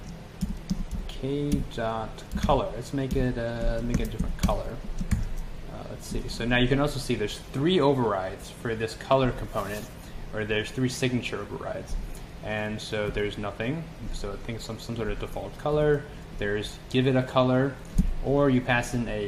k dot color. Let's make it uh, make it a different color. Uh, let's see. So now you can also see there's three overrides for this color component, or there's three signature overrides. And so there's nothing. So I think some some sort of default color. There's give it a color, or you pass in a